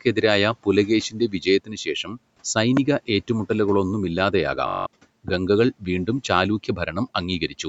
പുലകേശിൻ്റെ വിജയത്തിനുശേഷം, സൈനിക ഏറ്റുമുട്ടലുകളൊന്നുമില്ലാതെയാകാം, ഗംഗകൾ വീണ്ടും ചാലൂക്യഭരണം അംഗീകരിച്ചു.